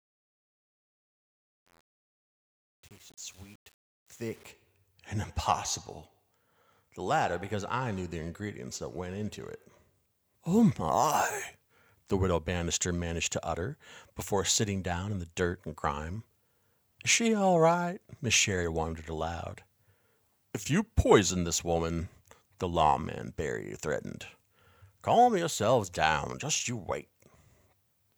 the forbidden wetness of the tonic. It tasted sweet, thick, and impossible. The latter because I knew the ingredients that went into it. Oh my! The widow Bannister managed to utter before sitting down in the dirt and grime. Is she all right? Miss Sherry wondered aloud. If you poison this woman, the lawman Barry threatened. Calm yourselves down, just you wait,